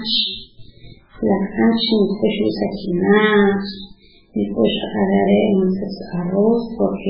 la ack'ach nikux ruu' sa nikaq' nik'ux ja'ar are' juntz'ip sa aroos porke